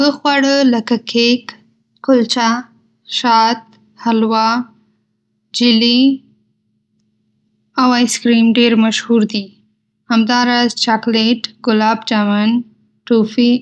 خواړه لکه کیک، کلچه، شات، حلوه، جېلي، او آیسکریم ډېر مشهور دي. همداراز چاکلېټ، ګلاب جامن، توفي،